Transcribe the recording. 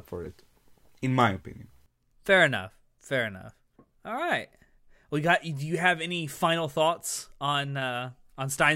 for it, in my opinion. Fair enough. Fair enough. All right. We you got. Do you have any final thoughts on uh, on Steins